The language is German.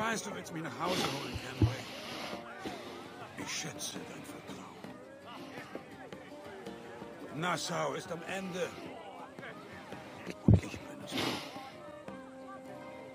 weiß, du willst mich nach Hause holen. Nassau ist am Ende. Und Ich bin es.